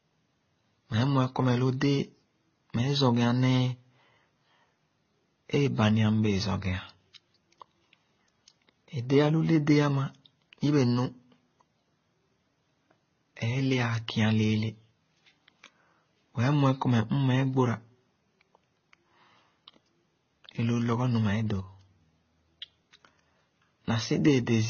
mméé mue kɔ me-lo déé mméé zorgea néé é ebánia mbéé zorgea. E déē alu le dẽẽ àma, yibonu ééle āā kialeele. Mɛɛ mue kɔ mmee gbórá é lóó lɔgɔnu méé dóó. Nasi déé de